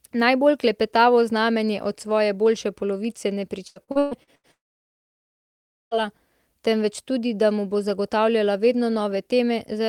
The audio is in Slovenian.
Najbolj klepetavo znamenje od svoje boljše polovice ne pričakuje, poslušala, temveč tudi, da mu bo zagotavljala vedno nove teme za